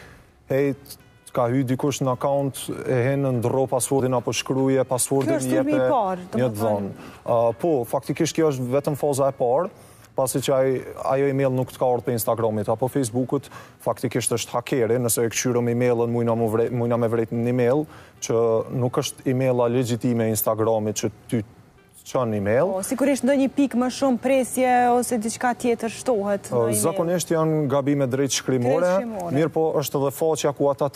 hejt, ka hy dikush në akaunt, e henë ndro pasfordin apo shkruje, pasfordin do një dhënë. Po, faktikisht kjo është vetëm faza e parë, pasi që ajo email nuk të ka orët për Instagramit apo Facebookut, faktikisht është hakeri, nëse e këshyrëm emailën, mujna me vrejt në email, që nuk është emaila legjitime Instagramit që ty qënë email. Po, Sikurisht ndë një pik më shumë presje ose diçka tjetër shtohet në email. Zakonisht janë gabime drejtë shkrimore, mirë po është dhe faqja ku ata